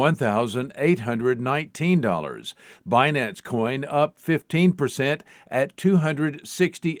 $1,819. Binance Coin up 15% at $268.